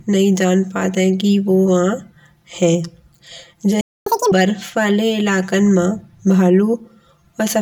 नहीं जान पात है कि वो वहाँ है। जैसे कि बर्फ वाले एलकन म भालू वा